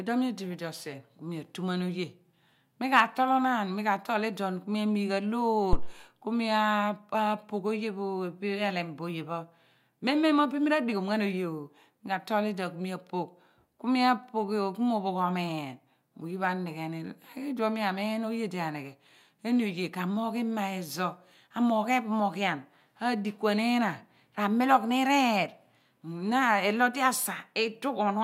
duon mi odi bo iduon sien ku mi atuman oye mi ka tolanaan mika toli iduon mi amigha loor ku mi apogh oye pho ipe elem bo oye pho memem bin mi ra ra dighomghan oyeoo mi ka tol iduon ku mi apogho ku mi rophogh omiin mo oyepho anighe ni iduo mi amiin oye dia anighe eni oye ka mogh i ma ezor amogh ephomoghian aadikuan ina ra miloghni reer na ilo odi aja idugh onuodi